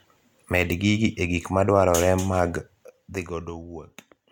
med gigi e gik madwarore mag dhigodo wuoth